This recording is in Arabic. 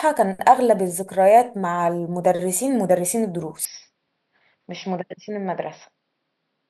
كان أغلب الذكريات مع المدرسين مدرسين الدروس مش مدرسين المدرسة